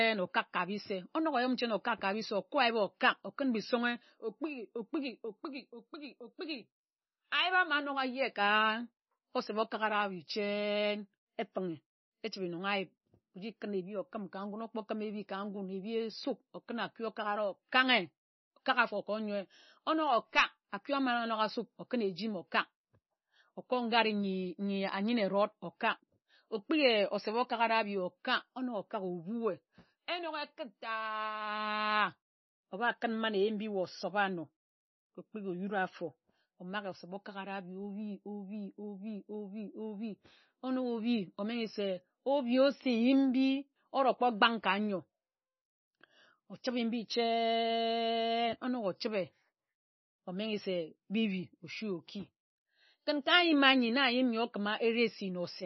en okak ka bi'se onók oyim cheń okak ka bi'se oko ayip okák okún isonghe ókpighi okpighi okpighi okpighi okpighi ayip áma anók áye ka oseb okakara abi chen. efinghe echibe nnon ayip akún ébi ōkim ka ngun ókpo kim ebi ka ngún ébi esup okūn akú okakara okánghe okāk áfo ka ōnyoe onōk okāk akú ama anok ēsup okún ejim okák óko nkare n̄yi ányine erōd okak ōkpighi oseb okakara abi okak onók okāk ōbui ye enōk ekit tah. óba kún man ébim weh ósobe áno ōkpighi oyuri āfo ōmaghe oseb okakara ábi óbi ōbi óbi óbi ōbi onok obi omenghe se osi yim mbi orōkpo kpań ka ńyor ochibe mbi chen onók ochibe omenghe se bi îbi oshue oki kin ka nyim ányi ye okimá eresi na oseb.